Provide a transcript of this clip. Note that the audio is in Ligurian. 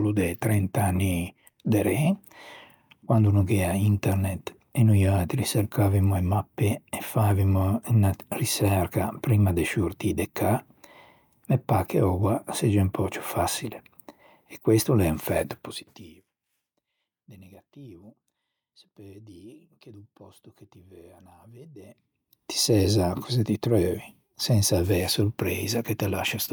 de trent'anni derê, quande no gh'ea internet e noiatri çercavimo e mappe e favimo unna riçerca primma de sciortî de cà, me pâ che oua a segge un pö ciù façile e questo o l'é un fæto positivo. De negativo se peu dî che o pòsto che ti veu anâ à vedde ti sæ za cöse ti treuvi sensa avei a sorpreisa ch'a te lascia